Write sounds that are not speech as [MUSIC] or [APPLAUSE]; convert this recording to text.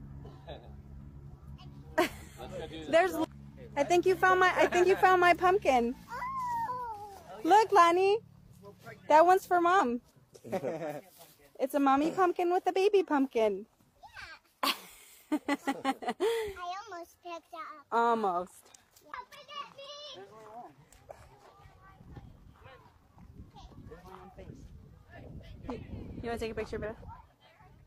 heck? [LAUGHS] There's. I think you found my. I think you found my pumpkin. Look, Lani. That one's for mom. [LAUGHS] it's a mommy pumpkin with a baby pumpkin. Yeah. [LAUGHS] I almost picked that up. Almost. You, you want to take a picture, baby?